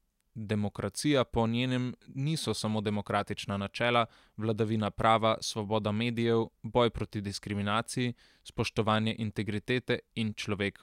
Demokracija po njenem niso samo demokratična načela, vladavina prava, svoboda medijev, boj proti diskriminaciji, spoštovanje integritete in človekovega